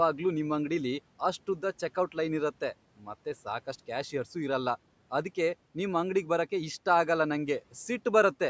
ಯಾವಾಗ್ಲೂ ನಿಮ್ ಅಂಗ್ಡಿಲಿ ಅಷ್ಟುದ್ದ ಚೆಕ್ಔಟ್ ಲೈನ್ ಇರತ್ತೆ ಮತ್ತೆ ಸಾಕಷ್ಟ್ ಕ್ಯಾಷಿಯರ್ಸೂ ಇರಲ್ಲ, ಅದ್ಕೇ ನಿಮ್ ಅಂಗ್ಡಿಗ್ ಬರಕ್ಕೇ ಇಷ್ಟ ಆಗಲ್ಲ ನಂಗೆ, ಸಿಟ್ಟ್ ಬರತ್ತೆ.